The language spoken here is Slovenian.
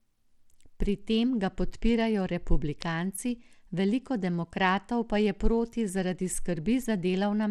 Pri tem ga podpirajo republikanci, veliko demokratov pa je proti zaradi skrbi za delovna